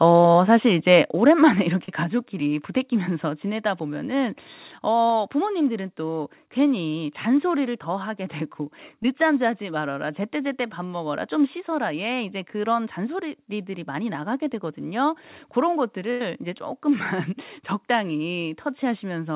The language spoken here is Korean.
어, 사실 이제 오랜만에 이렇게 가족끼리 부대끼면서 지내다 보면은, 어, 부모님들은 또 괜히 잔소리를 더 하게 되고, 늦잠 자지 말아라, 제때제때 밥 먹어라, 좀 씻어라, 예, 이제 그런 잔소리들이 많이 나가게 되거든요. 그런 것들을 이제 조금만 적당히 터치하시면서